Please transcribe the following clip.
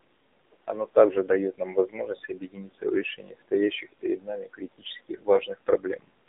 Оно также дает нам возможность объединиться в решении стоящих перед нами критически важных проблем.